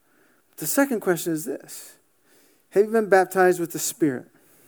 The second question is this Have you been baptized with the Spirit?